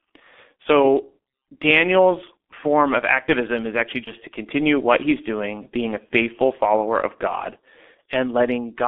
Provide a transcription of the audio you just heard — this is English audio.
So Daniel's form of activism is actually just to continue what he's doing, being a faithful follower of God and letting